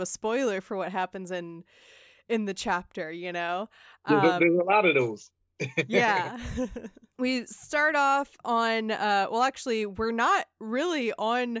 a spoiler for what happens in in the chapter. You know, um, there's, a, um, there's a lot of those yeah. we start off on uh well actually we're not really on